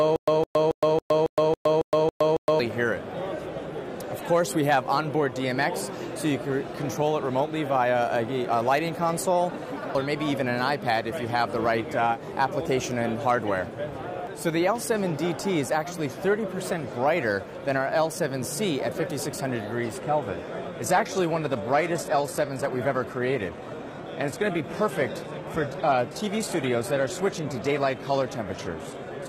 low barely hear it. Of course, we have onboard DMX, so you can control it remotely via a, a lighting console, or maybe even an iPad if you have the right uh, application and hardware. So the L7DT is actually 30% brighter than our L7C at 5600 degrees Kelvin. It's actually one of the brightest L7s that we've ever created and it's going to be perfect for uh, TV studios that are switching to daylight color temperatures. So